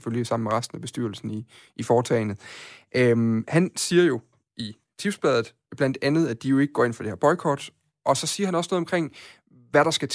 Selvfølgelig sammen med resten af bestyrelsen i, i foretagendet. Øhm, han siger jo i tipsbladet blandt andet, at de jo ikke går ind for det her boykot. Og så siger han også noget omkring, hvad der skal